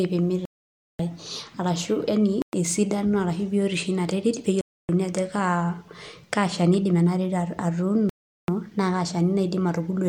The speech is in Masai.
ipimitai arashu yaani esidano arashu biotishu ina terit peeyiolouni ajo kaa kaa shani iidim ena terit atuuno naa kaa shani naidim atubulu